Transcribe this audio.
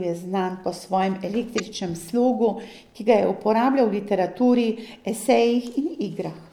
je znan po svojem eklektičnemu slogu, ki ga je uporabljal v literaturi, esejih in igrah.